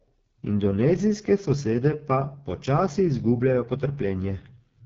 Indonezijske sosede pa počasi izgubljajo potrpljenje.